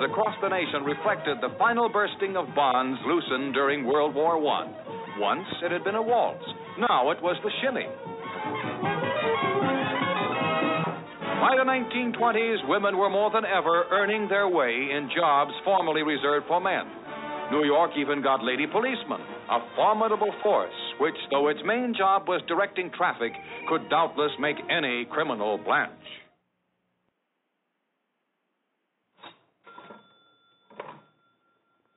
across the nation reflected the final bursting of bonds loosened during World War I. Once it had been a waltz, now it was the shimmy. By the 1920s, women were more than ever earning their way in jobs formerly reserved for men. New York even got lady policemen, a formidable force which, though its main job was directing traffic, could doubtless make any criminal blanch.